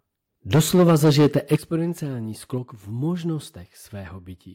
Doslova zažijete exponenciální skok v možnostech svého bytí.